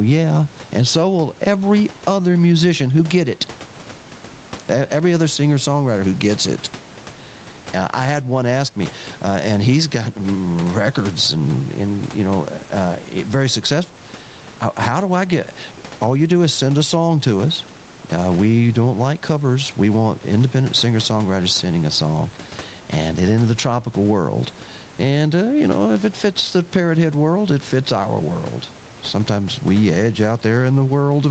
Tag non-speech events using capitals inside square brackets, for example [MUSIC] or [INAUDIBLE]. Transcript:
yeah. And so will every other musician who get it. Every other singer songwriter who gets it. Uh, I had one ask me, uh, and he's got [LAUGHS] records and, and you know, uh, very successful. how do I get? All you do is send a song to us. Uh, we don't like covers. We want independent singer songwriters sending a song, and it into the tropical world. And uh, you know, if it fits the parrot head world, it fits our world. Sometimes we edge out there in the world